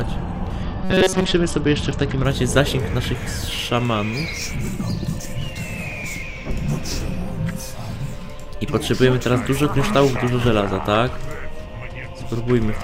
E, zwiększymy sobie jeszcze w takim razie zasięg naszych szamanów. I potrzebujemy teraz dużo kryształów, dużo żelaza, tak? Spróbujmy w